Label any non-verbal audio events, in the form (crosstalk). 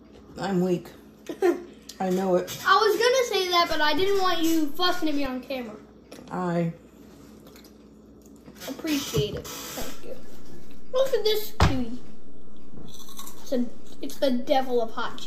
I'm weak. (laughs) I know it. I was gonna say that, but I didn't want you fussing at me on camera. I appreciate it. Thank you. Look at this cutie. It's, a, it's the devil of hot